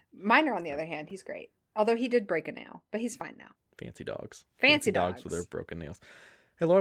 miner on the other hand he's great although he did break a nail but he's fine now fancy dogs fancy, fancy dogs. dogs with their broken nails hey lauren